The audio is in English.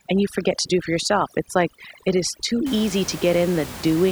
and you forget to do for yourself. It's like it is too easy to get in the doing